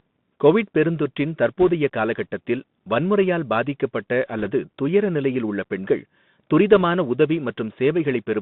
Covid பெருந்தொற்றின் தற்போதைய காலகட்டத்தில் வன்முறையால் பாதிக்கப்பட்ட அல்லது துயர நிலையில் உள்ள பெண்கள், துரிதமான உதவி மற்றும் சேவைகளைப்